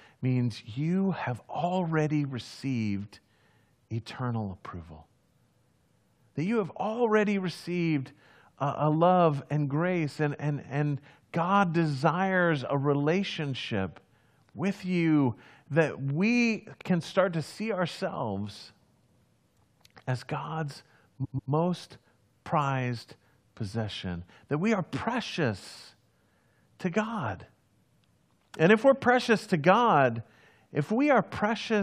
means you have already received eternal approval that you have already received a, a love and grace, and, and, and God desires a relationship with you that we can start to see ourselves as God's most prized possession, that we are precious to God. And if we're precious to God, if we are precious